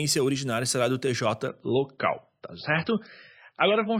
originária será do TJ local, tá certo? Agora vamos